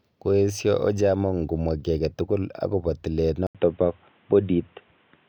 Koesyo Ojaamong komwa ki age tugul agobo tilet noto ba bodit